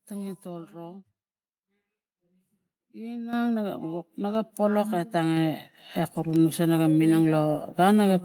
talingtol ro inang naga naga polak atange ekurunusena ga minang lo gun naga